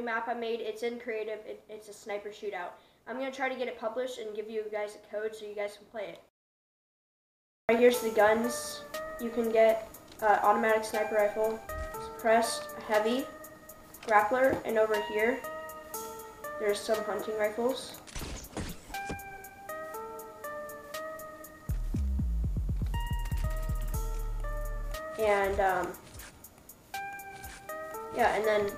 map I made. It's in creative. It, it's a sniper shootout. I'm going to try to get it published and give you guys a code so you guys can play it. Right here's the guns you can get. Uh, automatic sniper rifle, suppressed, heavy, grappler, and over here, there's some hunting rifles. And, um, yeah, and then